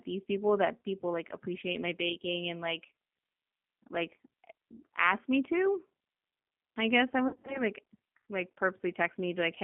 these people that people like appreciate my baking and like like ask me to. I guess I would say like like purposely text me be like,